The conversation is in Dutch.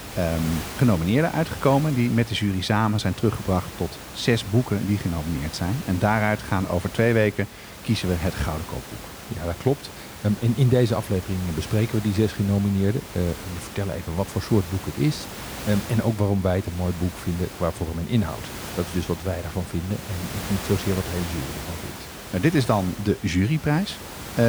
ehm, genomineerden uitgekomen. Die met de jury samen zijn teruggebracht tot zes boeken die genomineerd zijn. En daaruit gaan over twee weken kiezen we het Gouden Kookboek. Ja, dat klopt. Um, in, in deze aflevering bespreken we die zes genomineerden. Eh, we vertellen even wat voor soort boek het is. Ehm, en ook waarom wij het een mooi boek vinden qua vorm en inhoud. Dat is dus wat wij ervan vinden en niet zozeer wat de hele jury ervan vindt. Nou, dit is dan de juryprijs.